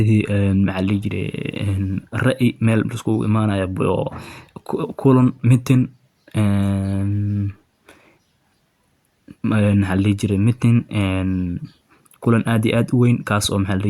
sidhee ee maxa ladihi jire raai mel la iskuugu iimanayo oo kulaan Meeting een waxa ladihi jire Meeting een kulaan aad iyo aad uweyn kaaso maxa ladihi